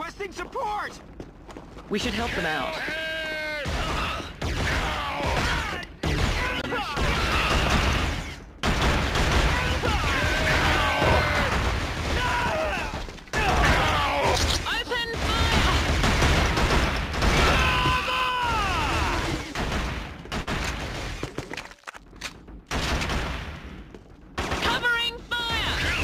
Requesting support! We should help them out.